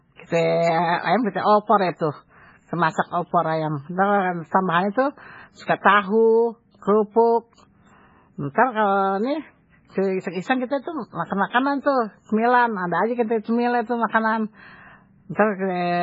ayam kite opor itu kite masak opor ayam ntar tambahan itu suka tahu, krupuk ntar kalo ini kisah-kisah kita makan-makan tuh kemilan, ada aja kita kemilan itu makanan ntar kita